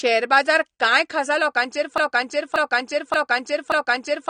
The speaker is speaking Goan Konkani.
शॅर बाजार कांय खासा लोकांचेर